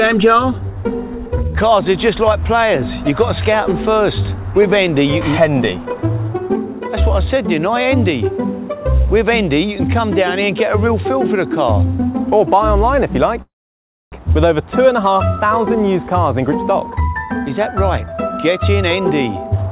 jam jar? Cars are just like players. You've got to scout them first. With Endy, you can... Hendy. That's what I said, didn't I, With Endy, you can come down here and get a real feel for the car. Or buy online, if you like, with over 2,500 used cars in group stock. Is that right? Get in, Endy.